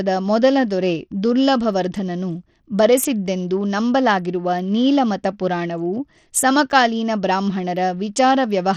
ಮೊದಲ ದೊರೆ ದುರ್ಲಭವರ್ಧನನು ಬರೆಸಿದ್ದೆಂದು ನಂಬಲಾಗಿರುವ ನೀಲಮತ ಪುರಾಣವು ಸಮಕಾಲೀನ ಬ್ರಾಹ್ಮಣರ ವಿಚಾರ-ವ್ಯವಹಾರಗಳ